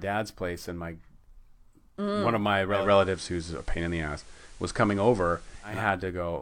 dad's place and my Mm. One of my relatives, who's a pain in the ass, was coming over, and I had to go.